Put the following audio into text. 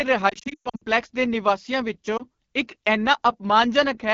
ਰਿਹਾਇਸ਼ੀ ਕੰਪਲੈਕਸ ਦੇ ਨਿਵਾਸੀਆਂ ਵਿੱਚੋਂ ਇੱਕ ਇੰਨਾ ਅਪਮਾਨਜਨਕ ਹੈ